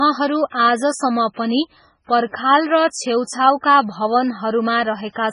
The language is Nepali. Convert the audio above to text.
चिह्नहरू आजसम्म पनि पर्खाल र छेउछाउका भवनहरूमा रहेका